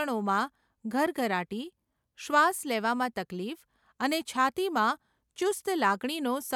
લક્ષણોમાં ઘરઘરાટી, શ્વાસ લેવામાં તકલીફ અને છાતીમાં ચુસ્ત લાગણીનો